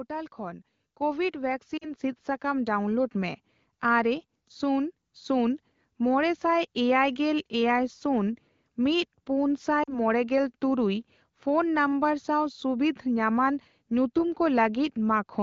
portal ᱠᱷᱚᱱ Covid vaccine ᱥᱤᱫ ᱥᱟᱠᱟᱢ ᱰᱟᱣᱩᱱᱞᱳᱰ ᱢᱮ ᱟᱨᱮ, ᱥᱩᱱᱱᱽ, ᱥᱩᱱᱱᱽ, ᱢᱚᱲᱮ ᱥᱟᱭ ᱮᱭᱟᱭᱜᱮᱞ ᱮᱭᱟᱭ, ᱥᱩᱱᱱᱽ, ᱢᱤᱫ ,ᱯᱩᱱ ᱥᱟᱭ ᱢᱚᱲᱮᱜᱮᱞ ᱛᱩᱨᱩᱭ, ᱯᱷᱚᱱ ᱱᱚᱢᱵᱚᱨ ᱥᱟᱣ ᱥᱩᱵᱤᱫᱷ ᱧᱟᱢᱟᱱ ᱧᱩᱛᱩᱢ ᱠᱚ ᱞᱟᱹᱜᱤᱫ ᱢᱟᱠᱷᱳᱱ